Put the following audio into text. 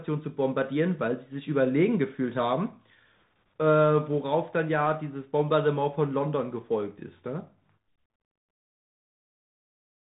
zu bombardieren, weil sie sich überlegen gefühlt haben, äh, worauf dann ja dieses Bombardement von London gefolgt ist. Ne?